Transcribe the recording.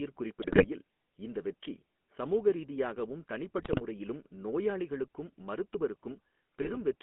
கீர் குறிப்பிடுகையில், இந்த வெற்றி சமூக ரீதியாகவும், தனிப்பட்ட முறையிலும், நோயாளிகளுக்கும், மருத்துவருக்கும் பெரும்